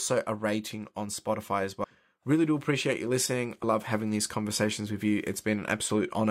also a rating on Spotify as well. Really do appreciate you listening. love having these conversations with you. It's been an absolute honor,